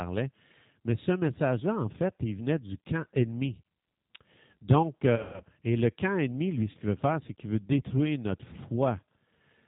parlaient. Mais ce message-là, en fait, il venait du camp ennemi. Donc, euh, et le camp ennemi, lui, ce qu'il veut faire, c'est qu'il veut détruire notre foi.